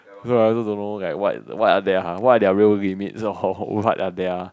so I don't know like what what are their what are their real limit so what are their